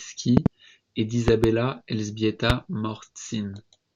et d'Izabela Elżbieta Morsztyn.